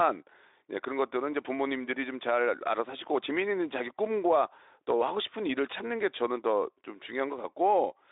예, 그런 것들은 이제 부모님들이 좀 잘 알아서 하실 거고 지민이는 자기 꿈과 또 하고 싶은 일을 찾는 게 저는 더 좀 중요한 것 같고